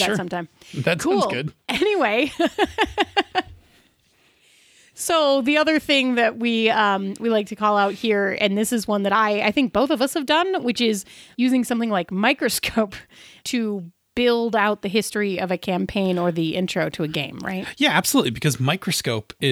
sure. sometime. That cool. sounds good. Anyway. so the other thing that we um, we like to call out here, and this is one that I I think both of us have done, which is using something like microscope to build out the history of a campaign or the intro to a game, right? Yeah, absolutely. Because microscope